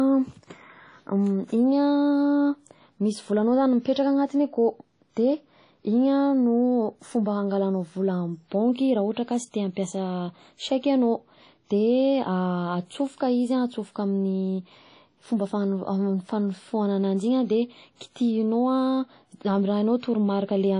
an, iny an misy volanao zany anatiny akao, de iny an fomba hangalanao vola amin'ny banky raha ohatra ka sy te hampiasa chèque anao, de atsofoka izy an, atsofoka amin'ny fomba fanofohana ananjy iny de kitihinao an, arahinao toromarinka